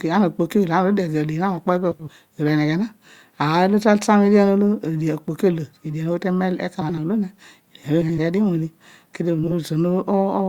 okpoki olo ana orue dio ezo olo ana ta sa mo dian olo okpoki olo lo edian teemel onona olo inegtue